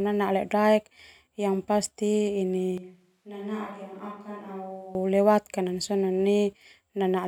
ledodaek yang pasti nanaak yang akan au lewatkan sona nai nanaa